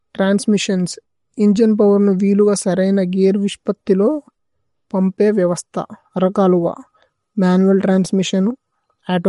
വ തരനസമിശനമ്। ഇന്ജനപവരനമ് വിലവ സരയന ഗിയരവിശപഥ പമപിയവസഥ, രകലഗ, മനവല തരനസമിശ